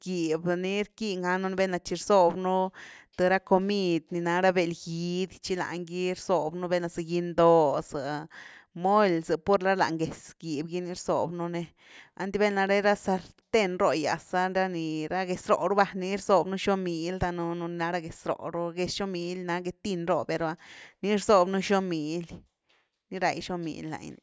guivb nii rquini ganu ni, velna tchi rzob nú th ra comid ni na ra bel gidy tchi lany gy rzob nú velna za gin-doh za moly, za, pur la lany gez gib gy ni rzob nú ni, einty val nare ra sarten rógyas ah ra ni ra gez róh ru va ni rzob nú xob-mil danuununi ná ra gez roo ru, gez xomily ni na ges tín robe ru’ah ni rzob nú xomily. ni rai xob-mily lany